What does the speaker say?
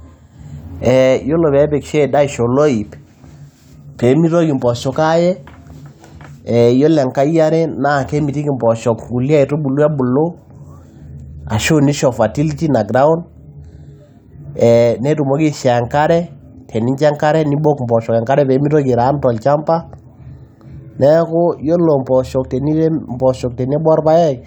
ore pee epik shade aisho oloip, pee meitoki impoosho ea. Iyiolo enkae eaire naa kemitiki impoosho inkulie aitubulu ebulu ashu neisho fertility ina ground, netumoki aisho enkare , neibok impoosho enkare pee meitoki airun tolchamba, neaku ore tenirem impoosho tenebo olpaek